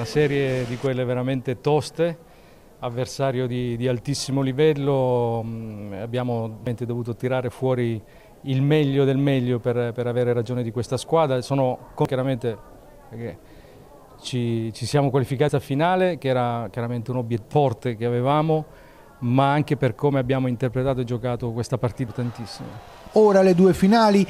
serie di quelle veramente toste, avversario di, di altissimo livello, mm, abbiamo veramente dovuto tirare fuori il meglio del meglio per, per, avere ragione di questa squadra. Sono chiaramente perché ci, ci, siamo qualificati questa finale che era chiaramente un obiettivo forte che avevamo ma anche per come abbiamo interpretato e giocato questa partita importantissima. Ora le due finali